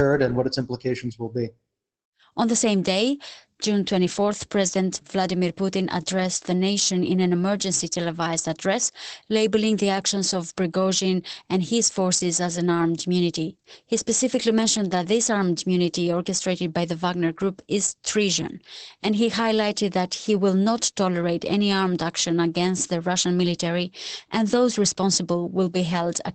occurred and what its implications will be. On the same day, June 24th, President Vladimir Putin addressed the nation in an emergency televised address, labeling the actions of Prigozhin and his forces as an armed unity. He specifically mentioned that this armed unity, orchestrated by the Wagner Group, is treason, and he highlighted that he will not tolerate any armed action against the Russian military, and those responsible will be held